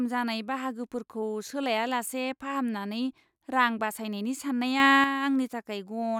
जानाय बाहागोफोरखौ सोलायालासे फाहामनानै रां बासायनायनि सान्नाया आंनि थाखाय